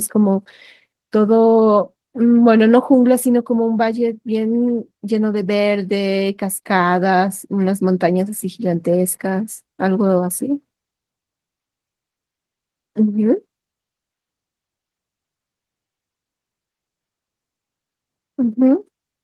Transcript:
es como todo, mm, bueno, no jungla, sino como un valle bien lleno de verde, cascadas, unas montañas así gigantescas, algo así. Ujú, ujú.